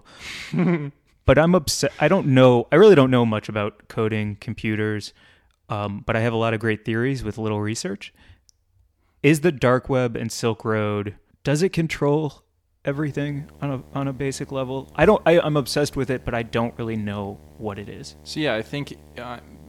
but I'm upset. I don't know. I really don't know much about coding, computers, um, but I have a lot of great theories with little research. Is the dark web and Silk Road, does it control everything on a on a basic level. I don't. I, am obsessed with it, but I don't really know what it is. So yeah, I think. Uh,